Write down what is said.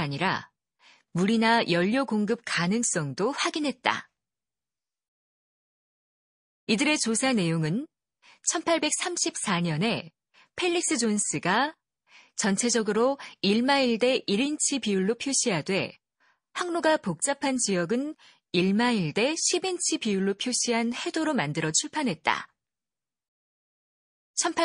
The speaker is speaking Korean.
아니라 물이나 연료 공급 가능성도 확인했다. 이들의 조사 내용은 1834년에 펠릭스 존스가 전체적으로 1마일 대 1인치 비율로 표시하되 항로가 복잡한 지역은 1마일 대 10인치 비율로 표시한 해도로 만들어 출판했다.